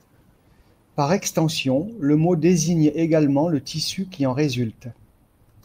Par extension, le mot désigne également le tissu qui en résulte.